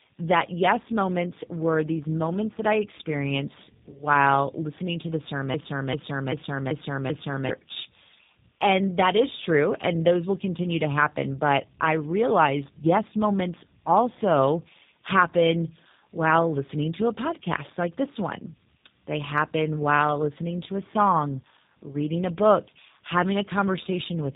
that yes moments were these moments that I experienced while listening to the sermon church. And that is true, and those will continue to happen. But I realized yes moments also happen while listening to a podcast like this one. They happen while listening to a song reading a book, having a conversation with